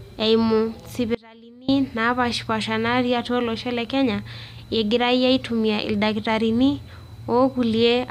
eimu isipitalini naapaashipaasha naatii atua olosho le Kenya, egirai aitumia ildakitarini o kulie